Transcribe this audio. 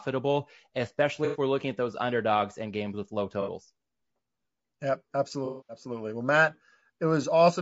profitable, especially we're looking at those underdogs and games with low totals. Yep, absolutely, absolutely. Well, Matt, it was awesome